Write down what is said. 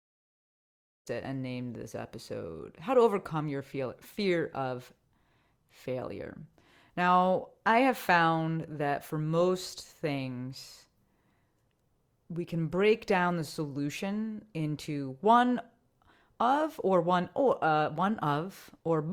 or I rephrased it, and named this episode How to Overcome Your Fe- Fear of Failure. Now, I have found that for most things, we can break down the solution into one of or one or uh, one of or